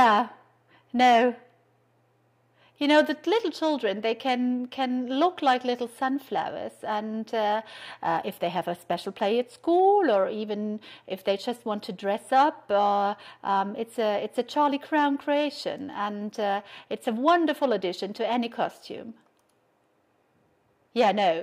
Yeah, no, you know the little children they can can look like little sunflowers and uh, uh, if they have a special play at school or even if they just want to dress up uh, um, it's a it's a Charlie Crow creation and uh, it's a wonderful addition to any costume yeah no